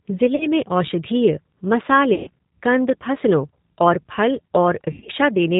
ज़िले में औषधीय, मसाले, कंद फसलों और फल और रेशा देने